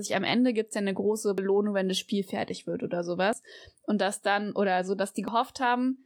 sich am Ende gibt's ja eine große Belohnung, wenn das Spiel fertig wird oder sowas. Und dass dann, oder so, dass die gehofft haben,